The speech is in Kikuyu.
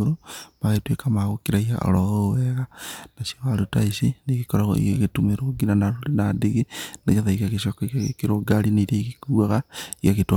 igũrũ magagĩtuĩka makũraiha orowega, nacio waru ta ici nĩigĩkoragwa igĩtũmĩrwa nginyagia na ndigi nĩgetha igagĩcoka igagĩkĩrwa ngarinĩ ithii igĩkuagwa ĩgagĩtwarwo